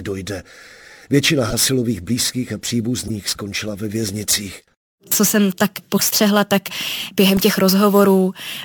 nedojde. Většina Hasilových blízkých a příbuzných skončila ve věznicích. Co jsem tak postřehla, tak během těch rozhovorů